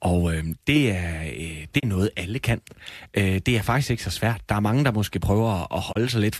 og øh, det, er, øh, det er noget, alle kan. Øh, det er faktisk ikke så svært. Der er mange, der måske prøver at holde sig lidt